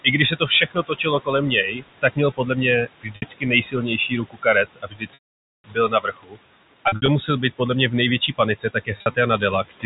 i když se to všechno točilo kolem něj, tak měl podle mě vždycky nejsilnější ruku karet a vždycky byl na vrchu. A kdo musel být podle mě v největší panice, tak je Satya Nadella,